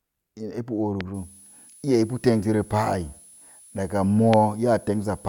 i pu oorik rə ii ya i pii tenste rə paé ai na moo ya tengsa